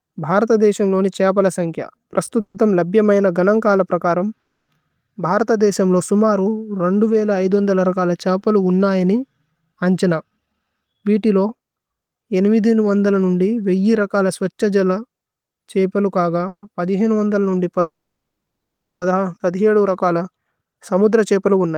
ഭ്ഹാര്ത ദേശേമ് ലോ നി ഛേപലു സമ്ക്യ പ്രസ്തുതമ് ലബ്യമയേന ഗനന്ഗല പ്രകരമ്। ഭ്ഹാര്ത ദേശേമ് ലോ സുമരു രകാല ഛേപലു ഉന്ന ഹി അന്ഛന। വിതി ലോ ഏന്മിധി നു വന്ദല നുന്ദി വേഹി രകാല സ്വത്ഛ ജേല ഛേപലു കഗ പധിഹേനു വന്ദല നുന്ദി പധിഹേനു രകാല സമുദ്ര ഛേപലു ഉന്ന